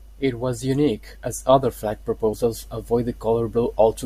It was unique, as other flag proposals avoid the color blue altogether.